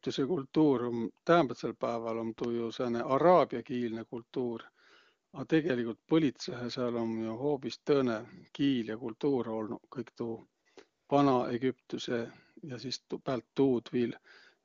kultuur um täämbädsel pääväl um tuu jo sääne araabiakiilne kultuur, a tegeligult põlitsõhe sääl um jo hoobis tõõnõ kiil ja kultuur olnuq. Kõik tuu Vana-Egüptüse ja sis tu- päält tuud viil